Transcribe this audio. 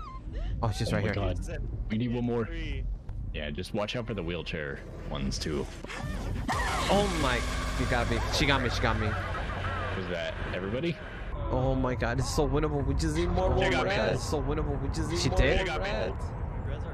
Oh, she's oh right here. God. We need one more. Yeah, just watch out for the wheelchair ones too. Oh my. You got me. She got me. She got me. Was that everybody? Oh my god. It's so winnable. We just need more she got Me. She did? We res